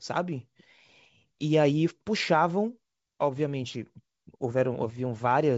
sabe? E aí puxavam, obviamente, houveram, haviam várias,